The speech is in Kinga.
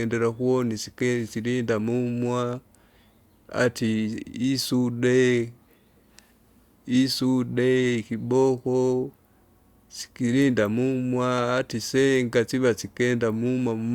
ukuoni isike silinda mumwa, ati isude, isude ikiboko, sikilinda mumwa ata isenga, siva sikenda mumwa